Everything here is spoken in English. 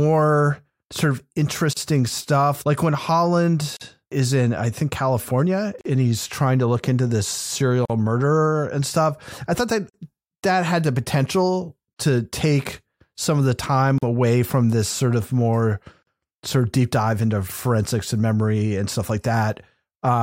more sort of interesting stuff. Like when Holland is in, I think, California, and he's trying to look into this serial murderer and stuff. I thought that that had the potential to take some of the time away from this sort of more sort of deep dive into forensics and memory and stuff like that. Uh,